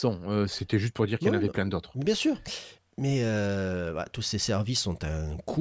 passons. Euh, c'était juste pour dire qu'il y en avait plein d'autres. Bien sûr, mais euh, bah, tous ces services ont un coût,